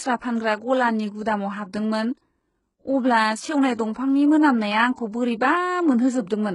खुस्रा फानग्रा गलानि गुदामाव हाबदोंमोन, अब्ला सेवनाय दंफांनि मोनामनाया आंखौ बोरैबा मोनहोजोबदोंमोन!